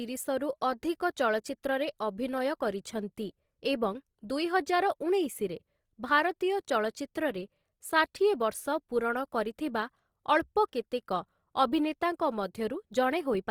ତିରିଶରୁ ଅଧିକ ଚଳଚ୍ଚିତ୍ରରେ ଅଭିନୟ କରିଛନ୍ତି ଏବଂ ଦୁଇହଜାର ଉଣେଇଶରେ ଭାରତୀୟ ଚଳଚ୍ଚିତ୍ରରେ ଷାଠିଏ ବର୍ଷ ପୂରଣ କରିଥିବା ଅଳ୍ପ କେତେକ ଅଭିନେତାଙ୍କ ମଧ୍ୟରୁ ଜଣେ